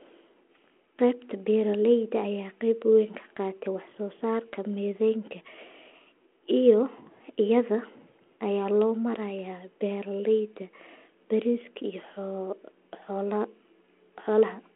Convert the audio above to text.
Qaybta beeralayda ayaa qayb wayn ka qaata wax soo saarka methane-ka iyada oo loo marayo beeralayda bariiska iyo xoolaha.